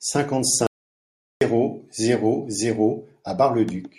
cinquante-cinq, zéro zéro zéro à Bar-le-Duc